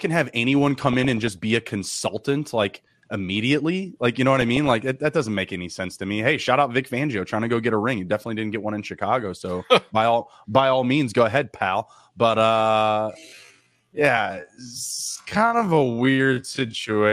can have anyone come in and just be a consultant, like immediately. Like, you know what I mean? Like, it, that doesn't make any sense to me. Hey, shout out Vic Fangio trying to go get a ring. He definitely didn't get one in Chicago, so by all by all means, go ahead, pal. But uh, yeah, it's kind of a weird situation